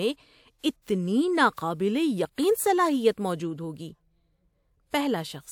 میں اتنی ناقابل یقین صلاحیت موجود ہوگی۔ (پہلا شخص)